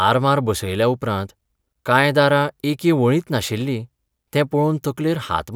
आरमार बसयल्या उपरांत कांय दारां एके वळींत नाशिल्लीं तें पळोवन तकलेर हात